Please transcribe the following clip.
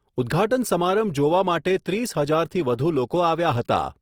ઉદ્ઘાટન સમારંભ જોવા માટે ત્રીસ હજારથી વધુ લોકો આવ્યા હતા.